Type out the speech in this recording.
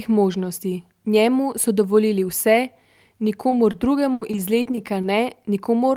možnosti, Njemu so dovolili vse, nikomur drugemu iz letnika ne, nikomur,